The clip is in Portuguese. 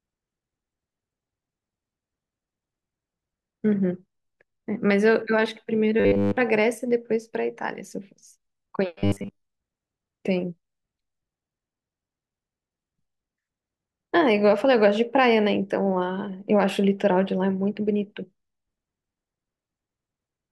Uhum. É, mas eu, eu acho que primeiro eu iria pra Grécia e depois pra Itália, se eu fosse conhecer. Tem. Ah, igual eu falei, eu gosto de praia, né? Então lá, eu acho o litoral de lá é muito bonito.